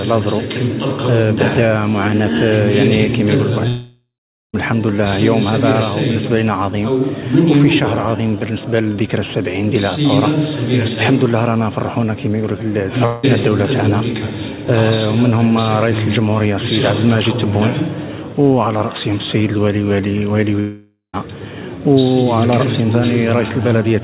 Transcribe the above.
لازرو آه، بعد معاناة يعني كما يقولوا البعض الحمد لله يوم هذا بالنسبة لنا عظيم وفي شهر عظيم بالنسبة لذكرى السبعين ديال الثورة الحمد لله رانا فرحونا كما يقولوا لك الدولة تاعنا آه، ومنهم رئيس الجمهورية السيد عبد المجيد تبون وعلى رأسهم السيد الوالي والي والي وعلى راسهم ثاني رئيس البلديه